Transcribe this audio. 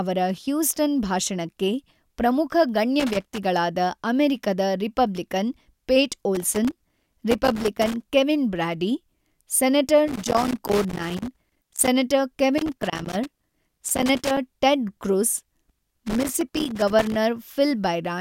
ಅವರ ಹ್ಯೂಸ್ಟನ್ ಭಾಷಣಕ್ಕೆ ಪ್ರಮುಖ ಗಣ್ಯ ವ್ಯಕ್ತಿಗಳಾದ ಅಮೆರಿಕದ Republican Pete Olson, Republican Kevin Brady, senator John Cornyn, senator Kevin Cramer, senator Ted Cruz, Mississippi governor Phil Bryant,